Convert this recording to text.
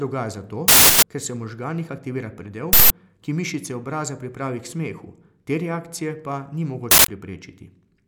dogaja zato, ker se v možganih aktivira predel, ki mišice obraza pripravi k smehu, te reakcije pa ni mogoče preprečiti.